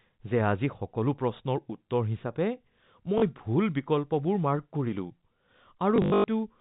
যে আজি সকলো প্ৰশ্নৰ উত্তৰ হিচাপে মই ভুল বিকল্পবোৰ মাৰ্ক কৰিলোঁ আৰু হয়তো